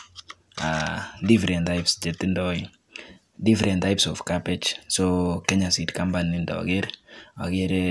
uh different types chetindo different types of cabbage ko [s]Kenya seed company [s]ndoger agere